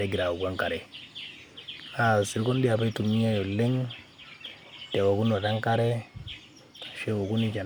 egira aoku enkare naa isirkon dii apa itumiae oleng teokunoto enkare ashu eoku ninche